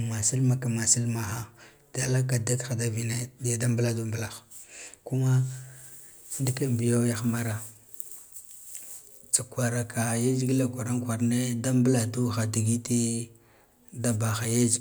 masilma ka masilmaha dalka disha da vine yada mbu ladu mbulaho kumma ndiken biyo yahmare tsa kwara ya yazgila kwaran kwarane da mbuladuha digete da baha yazgila